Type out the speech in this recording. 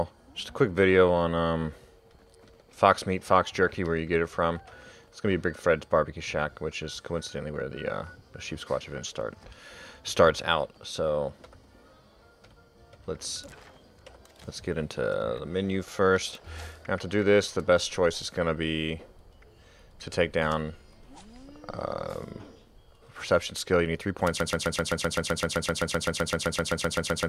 Just a quick video on um, fox meat, fox jerky, where you get it from. It's going to be Big Fred's Barbecue Shack, which is coincidentally where the, uh, the Sheepsquatch event start, starts out. So let's let's get into the menu first. Now to do this, the best choice is going to be to take down um, perception skill. You need three points